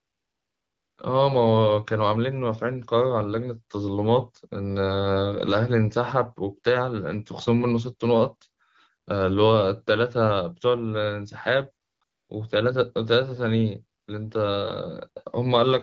اه ما هو كانوا عاملين رافعين قرار على لجنة التظلمات ان آه، الاهلي انسحب وبتاع انتوا خصموا منه ست نقط آه، اللي هو التلاتة بتوع الانسحاب وتلاتة وتلاتة تانيين اللي انت هم قال لك